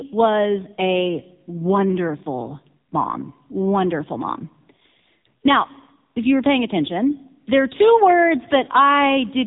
was a wonderful mom, wonderful mom. Now, if you were paying attention, there are two words that I did